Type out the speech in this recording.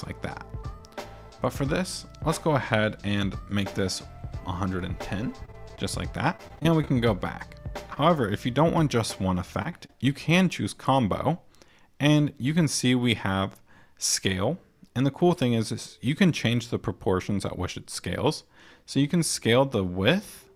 like that. But for this, let's go ahead and make this 110, just like that, and we can go back. However, if you don't want just one effect, you can choose combo, and you can see we have scale, and the cool thing is, is you can change the proportions at which it scales. So you can scale the width